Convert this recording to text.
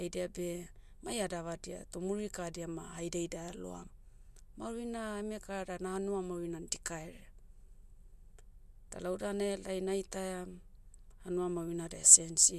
haida beh, mai adavadia toh murikadia ma haida ida eloam. Mauri na eme kara da na hanua maurinan dikaerea. Da lauda nahelai naitaiam, hanua maurina da esensi